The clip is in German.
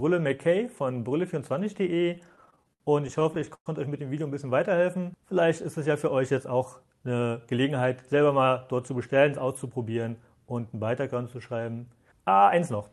Brille McKay von brille24.de und ich hoffe, ich konnte euch mit dem Video ein bisschen weiterhelfen. Vielleicht ist es ja für euch jetzt auch eine Gelegenheit, selber mal dort zu bestellen, es auszuprobieren und einen Beitrag anzuschreiben. Ah, eins noch.